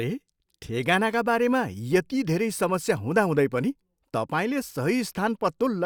अरे! ठेगानाका बारेमा यति धेरै समस्या हुँदाहुँदै पनि तपाईँले सही स्थान पत्तो